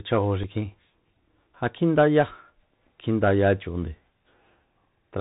chjajo xikjin ja kjindaya kjindaya chunde